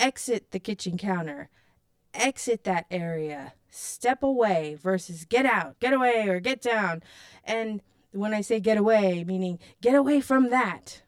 exit the kitchen counter, exit that area, step away versus get out, get away, or get down. And when I say get away, meaning get away from that,